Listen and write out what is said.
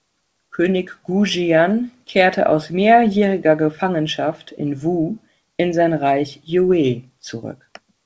König Goujian kehrt aus mehrjähriger Gefangenschaft in Wu in sein Reich Yue zurück.